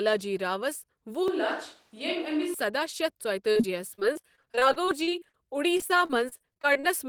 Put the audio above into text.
بالاجی راوس وہ لَچھ ییٚمہِ أمِس سداہ شیتھ ژۄیتأجی ہس منٛز راگھوجی اڈیسہ منٛزٕ کڑنس